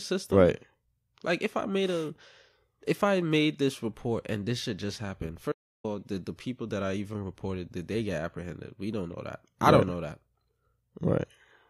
system, right? Like if I made a if I made this report and this should just happen, first all, did the people that I even reported did they get apprehended? We don't know that. I don't know that. Right.